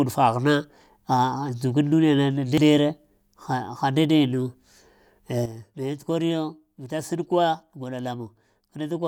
guɗufagh na ha dzukaŋ duniyana da daidaiyare-e ha ha daidayinu, eh naye ekoriyoo vita sunuka gwaɗa lamuŋ innada kor